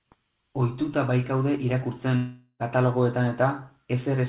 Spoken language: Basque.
Ohituta baikaude irakurtzen, katalogoetan-eta, ezer